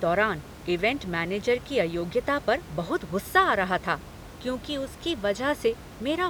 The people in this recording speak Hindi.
दौरान इवेंट मैनेजर की अयोग्यता पर बहुत गुस्सा आ रहा था क्योंकि उसकी वजह से मेरा